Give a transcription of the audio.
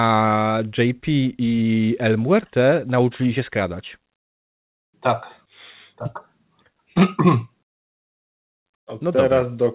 a JP i El Muerte nauczyli się skradać. Tak, tak. no, no teraz dobra.